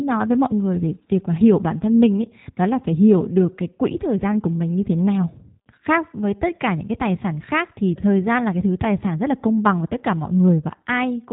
nói với mọi người về việc mà hiểu bản thân mình ấy, đó là phải hiểu được cái quỹ thời gian của mình như thế nào khác với tất cả những cái tài sản khác thì thời gian là cái thứ tài sản rất là công bằng với tất cả mọi người và ai